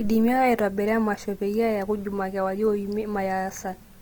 indim ake aitobira emasho peyei eeku jumaa kewarie o emi ,maya o hassan